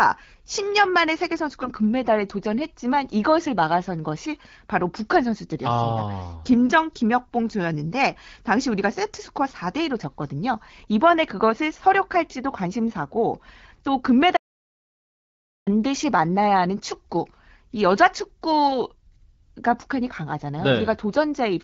10년 만에 세계선수권 금메달에 도전했지만 이것을 막아선 것이 바로 북한 선수들이었습니다. 아. 김정, 김혁봉 조였는데 당시 우리가 세트스코어 4대2로 졌거든요. 이번에 그것을 서력할지도 관심사고 또 금메달을 반드시 만나야 하는 축구. 이 여자 축구 가 북한이 강하잖아요. 네. 우리가 도전자의